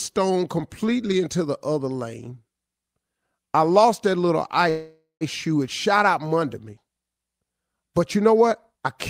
stone completely into the other lane. I lost that little ice shoe. It shot out from under me. But you know what? I